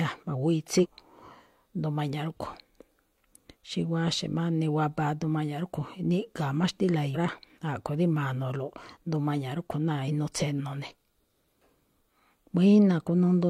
ma̱gúwíi duun maña̱ꞌ rúꞌkho̱. Xí wáxe̱ má niwabaa duun maña̱ꞌ rúꞌkho̱, niꞌga̱a̱ má xtíla̱ rá, a̱ꞌkho̱ dí ma̱no̱lo̱ꞌ duun maña̱ꞌ rúꞌkho̱ náa inuu tse̱no̱ ma̱no̱ ne̱. Buína kunundu